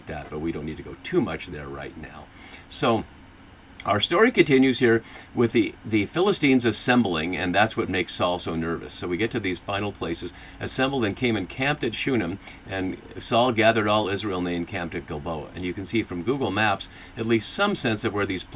that. But we don't need to go too much there right now. So. Our story continues here with the, the Philistines assembling, and that's what makes Saul so nervous. So we get to these final places. Assembled and came and camped at Shunem, and Saul gathered all Israel and they encamped at Gilboa. And you can see from Google Maps at least some sense of where these